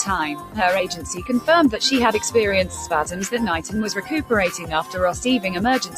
time, her agency confirmed that she had experienced spasms that night and was recuperating after receiving emergency